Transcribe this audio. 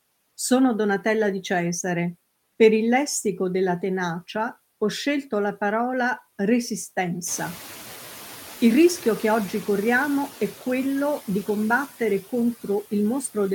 Sono Donatella di Cesare. Per il lessico della tenacia ho scelto la parola resistenza. Il rischio che oggi corriamo è quello di combattere contro il mostro